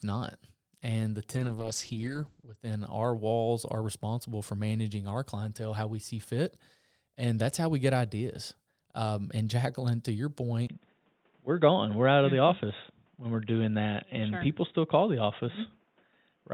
not and the 10 of us here within our walls are responsible for managing our clientele how we see fit and that's how we get ideas um, and jacqueline to your point we're gone we're out of the mm-hmm. office when we're doing that and sure. people still call the office mm-hmm. right